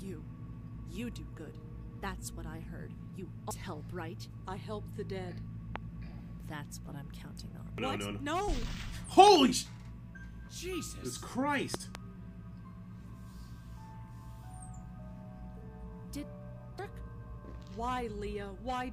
And you. You do good. That's what I heard. You help, right? I help the dead. That's what I'm counting on. no, what? no, no. No! Holy sh- Jesus! Christ! work? Why, Leah? Why